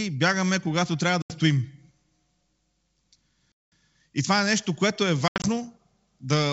бягаме, когато трябва да стоим. И това е нещо, което е важно да